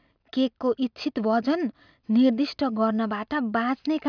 केकको इच्छित वजन निर्दिष्ट गर्नबाट बाँच्ने